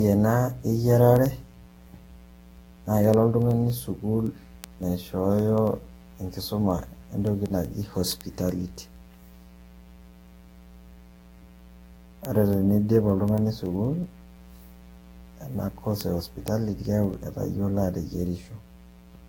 ena eyiarare, na kelo oltung'ani sukuul naishooyo enkisuma entoki naji hospitality. Ore teniidip oltung'ani sukuul, ena course e hospitality, keeku etayiolo ateyierisho.